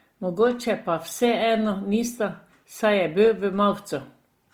Mogoče pa vseeno nista, saj je bil v mavcu.